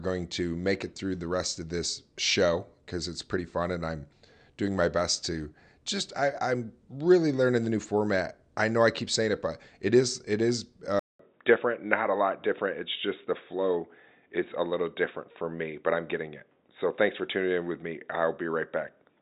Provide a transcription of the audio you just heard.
going to make it through the rest of this show because it's pretty fun. And I'm doing my best to just I, I'm really learning the new format. I know I keep saying it, but it is it is uh, different. Not a lot different. It's just the flow is a little different for me, but I'm getting it. So thanks for tuning in with me. I'll be right back.